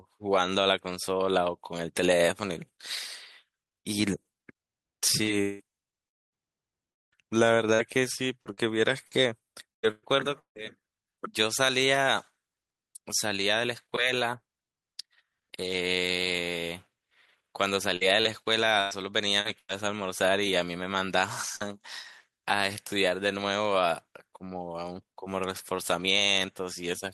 jugando a la consola o con el teléfono. Y, y sí, la verdad que sí, porque vieras que yo recuerdo que yo salía, salía de la escuela, eh, cuando salía de la escuela solo venía a mi casa a almorzar y a mí me mandaban a estudiar de nuevo a, como a un, como reforzamientos y esas